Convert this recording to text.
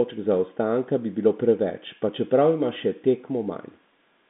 točk zaostanka bi bilo preveč, pa čeprav ima še tekmo manj.